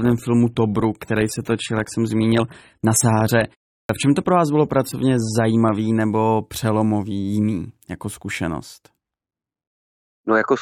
filmu Tobru, který se točil, jak jsem zmínil, na Sáře. Eh, v čem to pro vás bylo pracovně zajímavý nebo přelomový jiný jako zkušenost? No jako